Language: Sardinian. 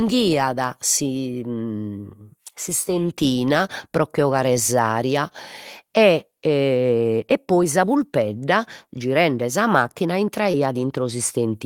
punghiat si s'istentina pro che 'ogare s'aria e e poi sa pulpedda girende sa macchina intraiat intro s'istentina,